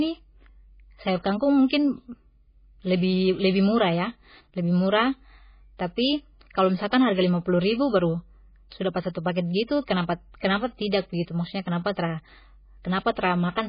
ni sayur kangkung mungkin lebih lebih murah ya lebih murah tapi kalo misalkan harga lima puluh ribu baru su dapat satu paket begitu kenapa kenapa tidak begitu maksudnya kenapa tra kenapa tra makan